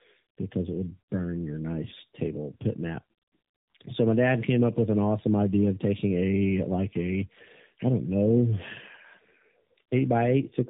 because it would burn your nice table pit mat so my dad came up with an awesome idea of taking a like a i don't know eight by eight, six